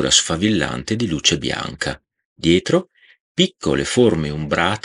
sfavillante di luce bianca. Dietro, piccole forme umbratili